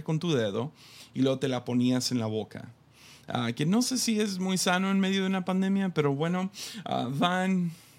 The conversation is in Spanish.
con tu dedo y luego te la ponías en la boca. Ah, que no sé si es muy sano en medio de una pandemia, pero bueno, ah, van